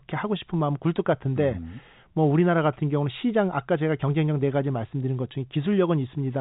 하고 싶은 마음 은 굴뚝 같은데 음. 뭐 우리나라 같은 경우는 시장 아까 제가 경쟁력 네 가지 말씀드린 것 중에 기술력은 있습니다만